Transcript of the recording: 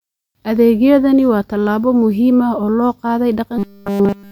Adeegyadani waa tallaabo muhiim ah oo loo qaaday dhanka horumarka.